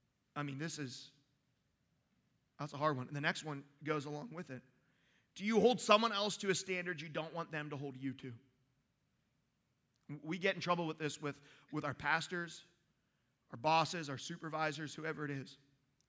I mean, this is that's a hard one. And the next one goes along with it. Do you hold someone else to a standard you don't want them to hold you to? We get in trouble with this with, with our pastors, our bosses, our supervisors, whoever it is.